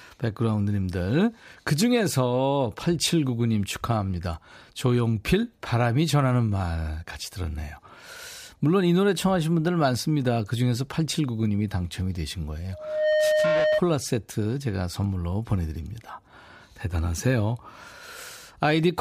백그라운드님들 그 중에서 8799님 축하합니다 조용필 바람이 전하는 말 같이 들었네요 물론 이 노래 청하신 분들 많습니다 그 중에서 8799님이 당첨이 되신 거예요 치킨과 콜라 세트 제가 선물로 보내드립니다 대단하세요. 아이디